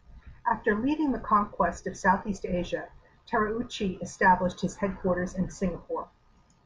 After leading the conquest of Southeast Asia, Terauchi established his headquarters in Singapore.